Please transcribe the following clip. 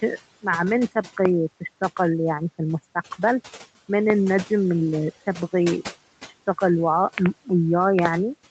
من تبغي تشتغل يعني في المستقبل من النجم اللي تبغي تشتغل وعاه وياه يعني